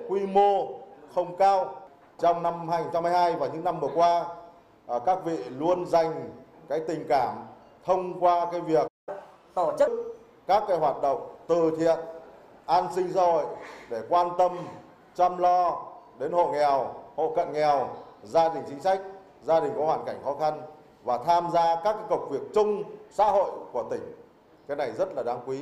quy mô không cao. Trong năm 2022 và những năm vừa qua, à, các vị luôn dành cái tình cảm thông qua cái việc tổ chức các cái hoạt động từ thiện, an sinh xã hội để quan tâm, chăm lo đến hộ nghèo, hộ cận nghèo, gia đình chính sách, gia đình có hoàn cảnh khó khăn và tham gia các cái cục việc chung xã hội của tỉnh. Cái này rất là đáng quý.